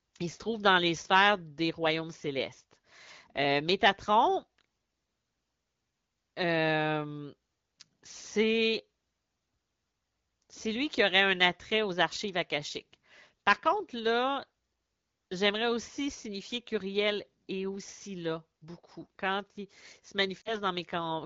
il se trouve dans les sphères des royaumes célestes. Métatron, c'est c'est lui qui aurait un attrait aux archives akashiques. Par contre, là, j'aimerais aussi signifier qu'Uriel est aussi là, beaucoup. Quand il se manifeste dans mes